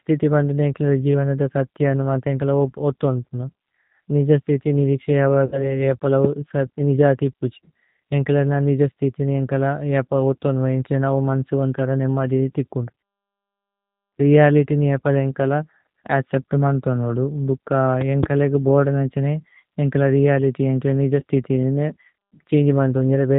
സ്തിഥി ബന്തുന്ദു। ഏന്ക്ലേല ജിവനത സഥ്യ ഏന്ക്ലേല ഓഥോന്ദുനു നിജസ്। സ്തിഥി നിരിക്സേ അവഗലേഗേ ഏന്ക്ലേല നിജതിപുജി। ഏന്ക്ലേലേഗ നിജസ് സ്തിഥി ഏന്ക്ലേല ഓഥോന്ദുനു। ഏന്ക്ലേലേഗ അവു മന്സു അന്തര നേമദിരിതികുനു। രേഅലിത്യ് ഏന്ക്ലേല അച്ചേപ്ത് മന്തുന്ദു ഏന്ക്ലേലേഗ। ബോദ ന ഛേന ഏന്ക്ലേല രേഅലിത്യ് ഏന്ക്ലേലേഗ നിജസ്। സ്തിഥി ഏന്ക്ലേല ഛന്ഗേ മന്തുന്ദു ഏന്ക്ലേലേഗ।